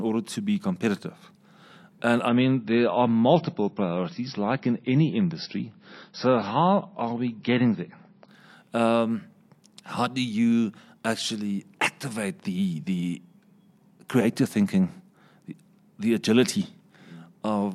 order to be competitive. And I mean, there are multiple priorities, like in any industry. So, how are we getting there? Um, how do you actually activate the the creative thinking, the, the agility of